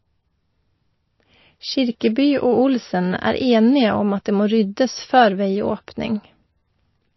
Kirkeby og Olsen er enige om at det må ryddes før veiåpning.